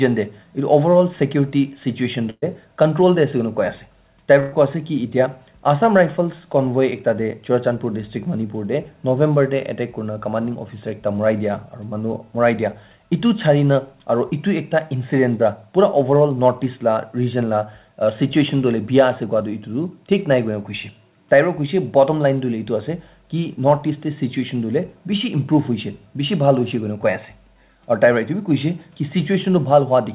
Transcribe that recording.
region দে এইটো overall security situation দিলে কণ্ট্ৰল দে আছে গুণে কৈ আছে তাৰপৰা কৈ আছে কি এতিয়া আসাম রাইফলস কনভয় একটাতে চুরাচানপুর ডিস্ট্রিক্ট মণিপুর ডে নভেম্বর ডে এটেক করুন কমান্ডিং অফিসার একটা মরাই দিয়া আর মানু মরাই দিয়া ইটু ছাড়ি না আর ইটু একটা ইনসিডেন্ট ব্রা পুরা ওভারঅল নর্থ ইস্ট লা রিজন লা সিচুয়েশন দলে বিয়া আছে গাদু ইটু ঠিক নাই গুণ খুশি তাইরও খুশি বটম লাইন দলে ইটু আছে কি নর্থ ইস্টের সিচুয়েশন দলে বেশি ইম্প্রুভ হয়েছে বেশি ভালো হয়েছে গুণ কয় আছে আর তাইরও ইটুবি খুশি কি সিচুয়েশনও ভাল হওয়া